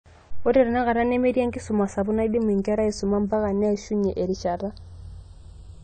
Ore tenakata, nemetii enkisuma sapuk naidim inkera aisuma mpaka neishunye erishata.